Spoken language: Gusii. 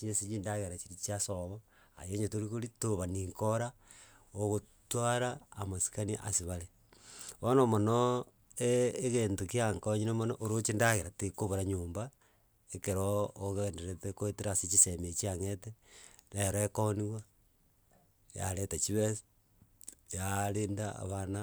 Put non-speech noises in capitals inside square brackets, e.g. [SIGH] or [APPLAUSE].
chinyese chia endagera chiri chiasobo, aye onye tori koria tobani nkora ogotwara amasikani ase bare. Bono monoooo [HESITATION] egento kiankonyire mono, oroche ndagera tekobora nyomba ekeroooo ogendererete koetera ase chisemi echi ang'ete, nero ekooniwa, yareta chibesa, yarenda abana